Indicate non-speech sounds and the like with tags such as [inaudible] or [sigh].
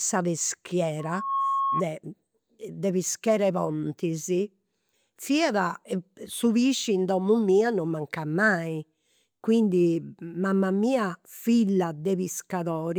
sa peschiera de [hesitation] de pischera 'e pontis, fiat su pisci in domu mia non mancat mai. Mama mia, filla de piscadori,